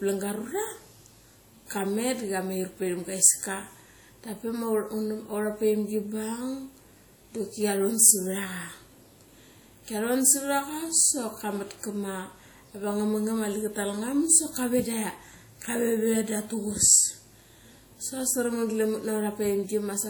plang go arura, kamet da kameir pe iramgu aiska. Dak pe ma ura paemgi ki bang doki kia ron savat racha. Kia ron savat racha. Kia ron sarat racha sok kamat ava ngamangam mali ka tal ngam, sok kave we do turas, sok sraman glam ut navat aura vaemgi ma